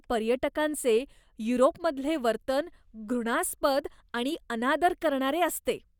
पर्यटकांचे युरोपमधले वर्तन घृणास्पद आणि अनादर करणारे असते.